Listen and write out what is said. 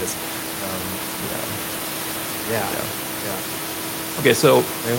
is. Um, yeah. Yeah. Yeah. Yeah. Okay, so